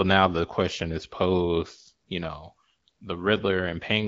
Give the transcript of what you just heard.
now the question is posed, you know, the Riddler and Penguin